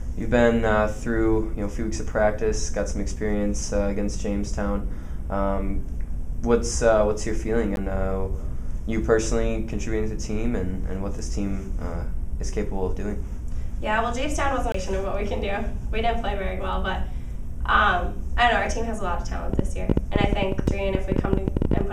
You've been uh, through you know a few weeks of practice, got some experience uh, against Jamestown. Um, what's uh, what's your feeling on uh, you personally contributing to the team and, and what this team uh, is capable of doing? Yeah, well, Jamestown wasn't indication of what we can do. We didn't play very well, but um, I don't know. Our team has a lot of talent this year, and I think chemistry. And if we come to and put